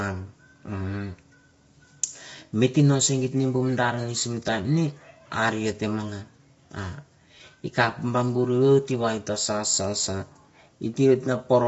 sim taim ni, are i ate malan ahh ikap ba bur oit va ta sa sa. it te oit na poro